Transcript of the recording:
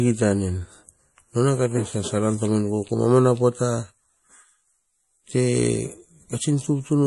nigi tanen nona ka te sasalan toa menguku mamana pota. te katsin tubtu